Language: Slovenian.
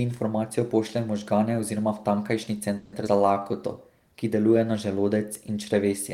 informacijo pošlje v možgane oziroma v tamkajšnji center za lakoto, ki deluje na želodec in črevesje.